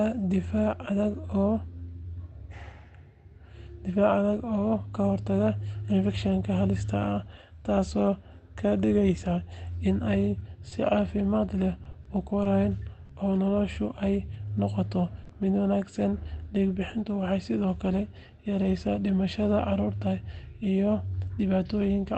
difaac adag oo ka hortaga infekshannada halista ah, taasoo ka dhigaysa in ay si caafimaad leh u koraan oo noloshooda ay noqoto mid wanaagsan. Diig bixintu waxay sidoo kale yareysaa dhimashada carruurta iyo dhibaatooyinka